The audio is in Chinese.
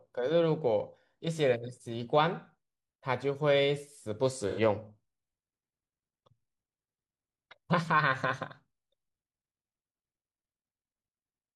可是如果一些人的习惯，他就会时不时用。哈哈哈哈哈，